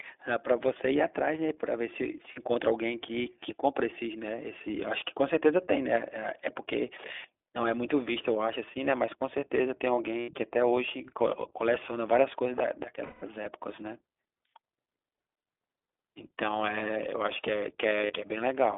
pra você ir atrás, né? Pra ver se, se encontra alguém que, que compra esses, né? Esse, eu acho que com certeza tem, né? É, é porque. Não é muito visto, eu acho, assim, né? Mas com certeza tem alguém que até hoje co- coleciona várias coisas da- daquelas épocas, né? Então, é, eu acho que é, que é, que é bem legal